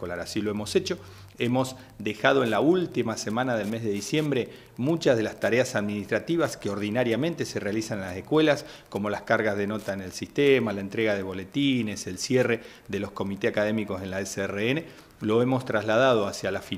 escolar. Así lo hemos hecho. Hemos dejado en la última semana del mes de diciembre muchas de las tareas administrativas que ordinariamente se realizan en las escuelas, como las cargas de nota en el sistema, la entrega de boletines, el cierre de los comités académicos en la SRN. Lo hemos trasladado hacia la